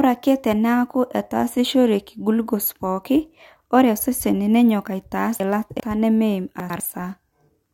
Ore ake teneeku etaasishoreki gulucose pooki, ore osesen nenyok aitaas eilata nemeim arasaa.